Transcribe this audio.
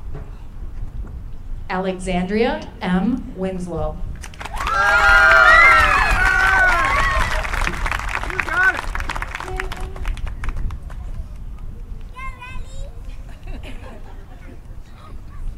Alexandria M. Winslow.